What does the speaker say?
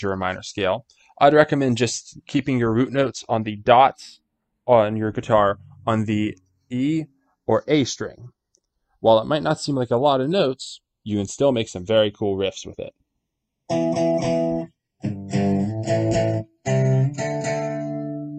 or minor scale, I'd recommend just keeping your root notes on the dots on your guitar on the E or A string. While it might not seem like a lot of notes, you can still make some very cool riffs with it.